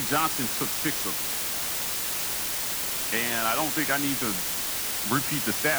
Johnson took six of them. And I don't think I need to repeat the stat